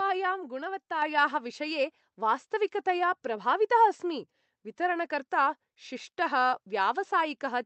गुणवत्तायाः विषये वास्तविकतया प्रभावितः अस्मि। वितरणकर्ता शिष्टः व्यावसायिकः